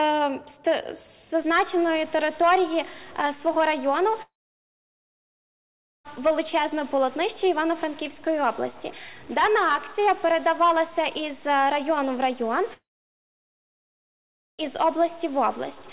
зазначеної території свого району величезне полотнище Івано-Франківської області. Дана акція передавалася із е, району в район, із області в область.